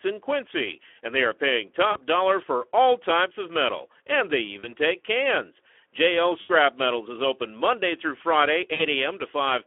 in Quincy, and they are paying top dollar for all types of metal, and they even take cans. JL Scrap Metals is open Monday through Friday, 8 a.m. to 5